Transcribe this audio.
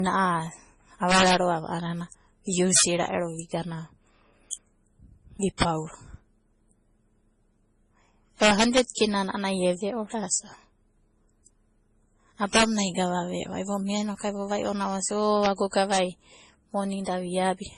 na a'ana avararoa vi uisiria, vigana, vi paora. Ia handred kina ana e vea roava orasava. Abam na gava vea. Ae vo onina ona vo sia ago gavai moni da.